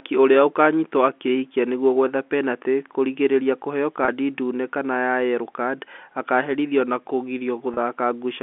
ũria akanyĩtwo akĩĩkia nigwo gwetha penalty, kũrigĩrĩria kuheo kadĩ ndune kana yellow card, akaherĩthĩo na kũgĩrio gũthaka ngucanio